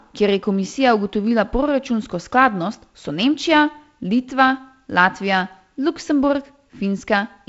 kjer je komisija ugotovila proračunsko skladnost so Nemčija, Litva, Latvija, Luksemburg, Finska